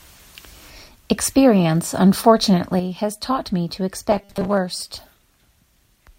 Experience, unfortunately, has taught me to expect the worst.